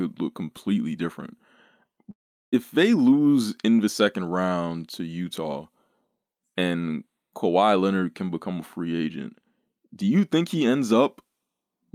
could look completely different. if they lose in the second round to Utah, and Kawhi Leonard can become a free agent, do you think he ends up